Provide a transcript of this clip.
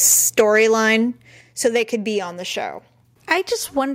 storyline so they could be on the show. I just wonder